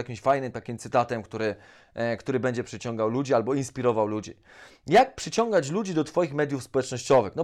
jakimś fajnym takim cytatem, który, e, który będzie przyciągał ludzi albo inspirował ludzi. Jak przyciągać ludzi do Twoich mediów społecznościowych? No